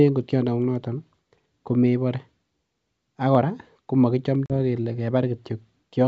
kotiondongung notok komebore ak kora kele kebar kityok